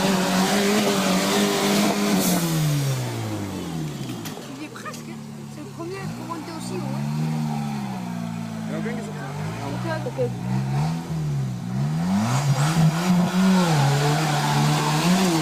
OK.